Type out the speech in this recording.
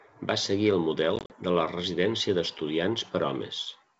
va seguir el model de la Residencia d'Estudiantes per a homes.